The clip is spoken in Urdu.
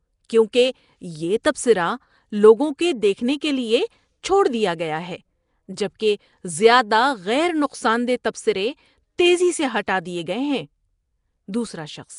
کیونکہ یہ تبصرہ لوگوں کے دیکھنے کے لیے چھوڑ دیا گیا ہے جبکہ زیادہ غیر نقصان دہ تبصرے تیزی سے ہٹا دیے گئے ہیں۔ (دوسرا شخص)